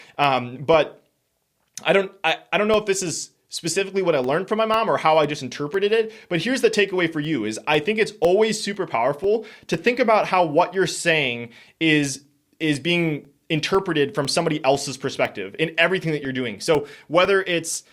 Um, but I don't I, I don't know if this is specifically what I learned from my mom or how I just interpreted it, but here's the takeaway for you is I think it's always super powerful to think about how what you're saying is is being interpreted from somebody else's perspective in everything that you're doing. So whether it's